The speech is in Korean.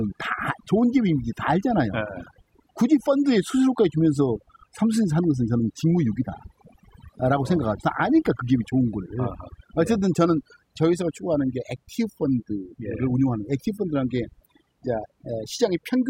다 좋은 기업이지 다 알잖아요. 네. 굳이 펀드에 수수료까지 주면서 삼성에서 하는 것은 저는 직무유기다. 라고 어. 생각하죠. 다 아니까 그 기업이 좋은 걸. 아하. 예. 어쨌든 예. 저는 저희 회사가 추구하는 게 액티브 펀드를 예. 운용하는 액티브 펀드라는 게 이제 시장의